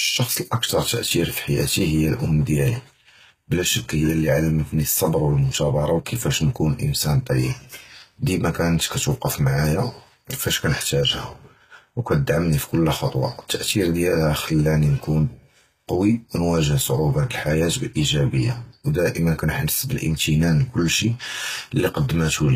אֶל-שַּׁחְסּ אֶל-אַכְּתַּר תַּאְתִיר פִי חַיַּאתִי הִיָּא אֶל-אֻם דִיָּאלִי, בְּלָא שַׁכּ, הִיָּא לִיּ עָלְמָתְנִי אֶל-צְבְּר וְאֶל-מֻתַאבַּרָה וְכִיפַּאש נְקוּן אֶנְסָאן טַּיִיב. דִימָא כַּנָּת כַּתּוּפְקְ עִמָּא פִיּש כַּנֶּצְתַּחְתְּגָּה, וְכַתְּדַעְמְנִי פִי כֻּלּ עַקְדָה. אֶל-תַּאְתִיר דִיָּאלְהָ כְלָּנִי נְקוּן קְוִוי וְנֻוַאגֵה סֻעּוּבָּאת אֶל-חַיָּاة בְּאִיגְ'אבִּיַה, וְדִימָא כַנִּתְחַסּ בְּאֶל-אִימְתִּנָּאן לְכֻּלּשִי לִיּ קֻדְּמָתְהוּ